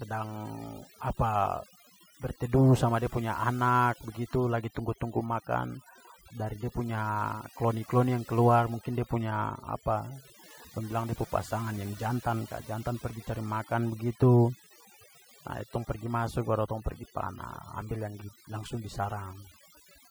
berteduh sama dia punya anak begitu lagi tunggu-tunggu makan dari da punya kloni-kloni yang keluar, mungkin de punya dong bilang de pu pasangan yang jantan ka, jantan pergi cari makan begitu tong pergi masuk baru tong pergi panah. Ambil yang langsung di sarang.